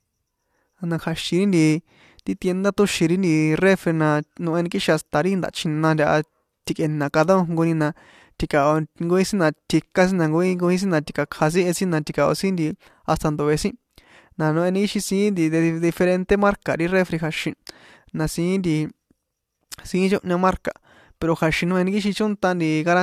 Na kja̱xin ri nti ti tienda tóxin ri nti refri na noehni kixin hasta ri nda̱chjina ntaha tji̱kꞌe̱nani cada jnkojnkoni na tji̱kao nkojin sin na tjikán sin nannkojin sin nanti̱kakja sin e sin na tji̱kao sin hasta ndoe̱ sin na noheni ixi siín de diferente marca ri fefri kja̱xin na siín siín nchóhña marca pero kja̱xin noheni kixin chónta